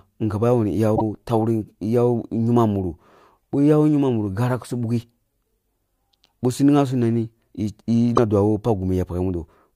eh ya woh takrin kai ya wo yuma muruk bi yawo yumma muruk. Gara kusu buki bosum nigha sum bugi nomini yira lina dwa ko gimi ya pare mudo